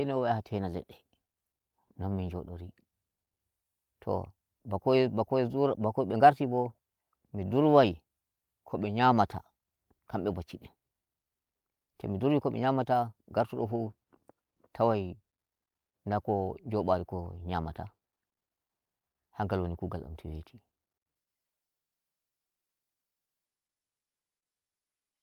tenowa yaha tenowa ledde non min mjodori. To bako bako zur bako ɓe ngarti bo ɓe durwai ko ɓe nyamata ham ɓe bacci ɗin. To ɓe duri ko nyamata ngartudo fuu tawai dako jobari ko nyamata, hangal won kugal am to weti.